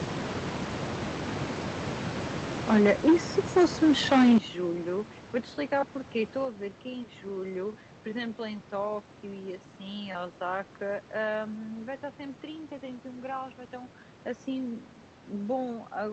Olha, e se fôssemos só em julho? Vou-te explicar porquê. Estou a ver que em julho, por exemplo, em Tóquio e assim, em Osaka, hum, vai estar sempre trinta trinta e um graus, vai estar um- assim bom.